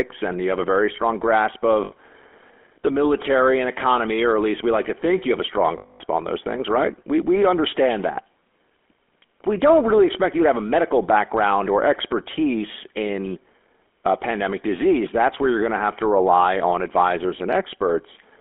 and you have a very strong grasp of the military and economy, or at least we like to think you have a strong grasp on those things, right? We, we understand that. We don't really expect you to have a medical background or expertise in a uh, pandemic disease. That's where you're going to have to rely on advisors and experts.